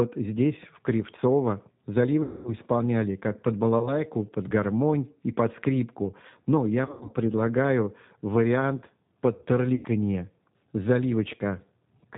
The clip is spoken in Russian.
вот, здесь, в Кривцово, заливочку исполняли как под балалайку, под гармонь и под скрипку. Но я вам предлагаю вариант под торликанье. Заливочка